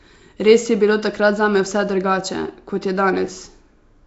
Res je bilo takrat zame vse drugače, kot je danes.